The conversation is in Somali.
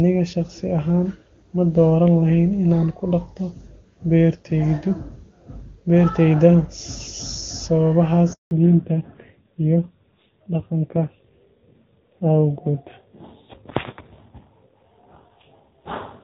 majeclan lehen in an kudaqdo beerteyda sawabaha dintas iyo daqanka ee gud.